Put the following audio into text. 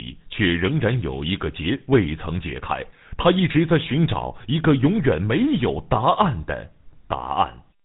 里，却仍然有一个结未曾解开。他一直在寻找一个永远没有答案的答案。